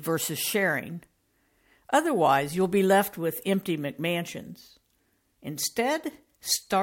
versus sharing. Otherwise, you'll be left with empty McMansions. Instead, Start